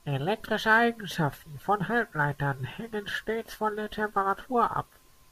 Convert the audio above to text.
Elektrische Eigenschaften von Halbleitern hängen stets von der Temperatur ab.